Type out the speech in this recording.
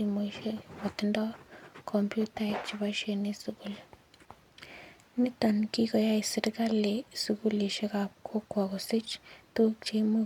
simoisiek motindoo komputaek cheboisien en sugul niton kikoyai serkali sugulisiek ab kokwo kosich tuguk cheimuch